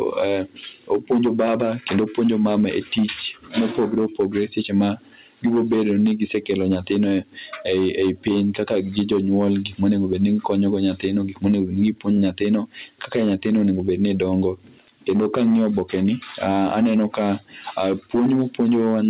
opuonjo baba kendo opuonjo baba e tich mopogore opogore seche ma ibrobedo ni gisekelo nyathi no ei piny kaka gin jonyuol gik monego obed ni konyogo nyathino gik monego gipuojo nyathino, kaka nyathino onego obed ni dongo. Kendo kangiyo obokeni aneno ni puonj mopuonjowa